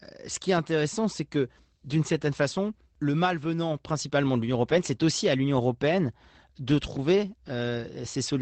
Euh, ce qui est intéressant, c'est que d'une certaine façon, le mal venant principalement de l'Union européenne, c'est aussi à l'Union européenne de trouver ces